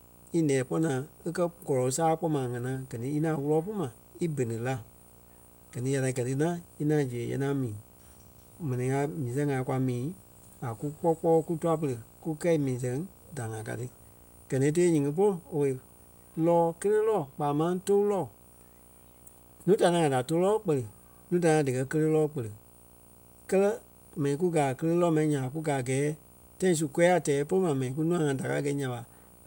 ílɛɛ kpɔ́ naa e kɛ̀ kɔlɔ sàa kpɔ́ ma a ŋanaa gɛ ni í ŋaŋ wúlɔ pu ma í bene la. Gɛ ni ya ŋaŋ gɛ́ ni ŋaŋ, í ŋaŋ zee i ŋaŋ mii. Mɛni ŋai mii sɛŋ ŋai kwa mii a kú kpɔ́ kpɔɔi kú tûa-pere kú kɛ́i mii sɛŋ da ŋai ka ti. Gɛ ni e tee nyiŋí polu owei. Lɔ́ɔ kéle lɔɔ kpaa máŋ tou lɔ́ɔ. Núu da ni ŋai da tou lɔ́ɔ kpele, núu da ni ŋai díkɛ kéle lɔ́ɔ kpele kɛlɛ mɛni kú gaa kéle lɔ́ɔ ma nya ɓa kú gáa a gɛɛ tãi su kôya tɛɛ bɔlɔ ma mɛnni kunûa ŋai díkaa gɛi nya ɓa